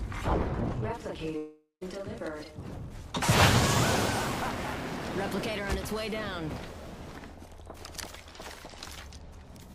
Replicator delivered. Replicator on its way down.